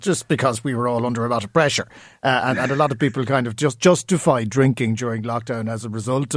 just because we were all under a lot of pressure. Uh, and, and, a lot of people kind of just justify drinking during lockdown as a result